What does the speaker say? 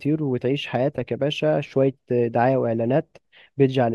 كتير وتعيش حياتك يا باشا شويه آه، دعايه واعلانات بيدج على